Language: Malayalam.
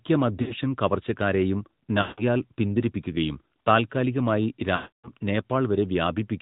മിക്ക മധ്യേഷ്യൻ കവർച്ചക്കാരെയും, നാംഗ്യാൽ പിന്തിരിപ്പിക്കുകയും താൽക്കാലികമായി നേപ്പാൾ വരെ വ്യാപിപ്പിക്കുകയും